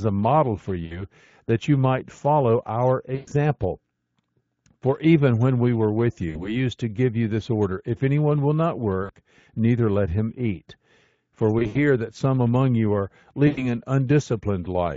a model for you, that you might follow our example. For even when we were with you, used to give you this order If anyone will not work, neither let him eat. For we hear that some among you are leading an undisciplined life,